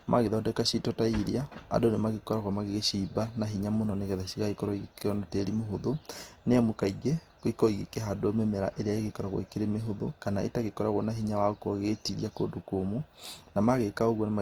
magĩthondeka ciitũ ta irĩa andũ nĩmagĩkoragwo magĩcimba na hinya mũno nĩgetha cigagĩkorwa cikĩona tĩri mũhũthũ nĩamu kaingĩ nĩgũkoragwo gũkĩhandwo mĩmera ĩrĩa ĩgĩkoragwo ĩrĩ mĩhũthũ, itagĩkoragwo na hinya wa gwĩtiria kũndũ kũmũ, namagĩka ũgũo